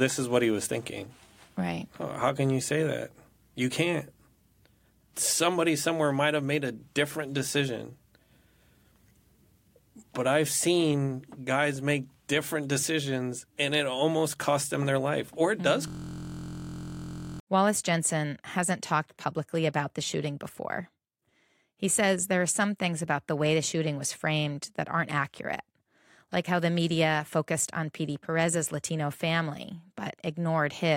this is what he was thinking. Right. Oh, how can you say that? You can't. Somebody somewhere might have made a different decision. But I've seen guys make different decisions and it almost cost them their life, or it mm-hmm. does Wallace Jensen hasn't talked publicly about the shooting before. He says there are some things about the way the shooting was framed that aren't accurate, like how the media focused on Petey Perez's Latino family but ignored